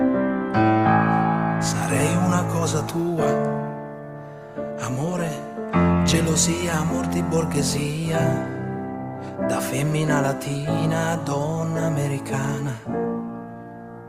Sarei una cosa tua, amore gelosia, amor di borghesia, da femmina latina a donna americana,